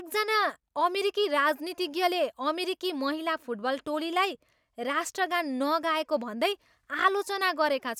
एकजना अमेरिकी राजनीतिज्ञले अमेरिकी महिला फुटबल टोलीलाई राष्ट्रगान नगाएको भन्दै आलोचना गरेका